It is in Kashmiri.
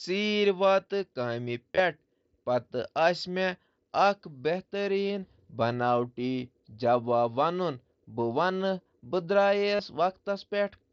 پننہِ کامہِ ہٕنٛزِ جایہِ واتنس منٛز ژیٖر گٔیہِ۔ اگر کانٛہہ عذر بناوُن چھُ پتہٕ وَنَس بہٕ،